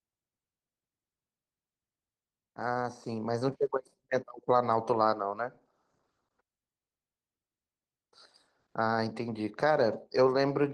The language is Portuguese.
Ah, sim, mas não chegou a experimentar o Planalto lá, não, né? Ah, entendi. Cara, eu lembro